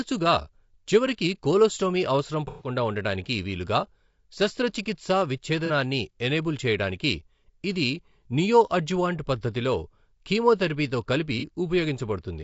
తరచుగా, చివరికి కోలోస్టోమీ అవసరం పడకుండా ఉండడానికి వీలుగా శస్త్రచికిత్సా విచ్ఛేదనాన్ని ఎనేబుల్ చేయడానికి ఇది నియోఅడ్జువాంట్ పద్ధతిలో కీమోథెరపీతో కలిపి ఉపయోగించబడుతుంది.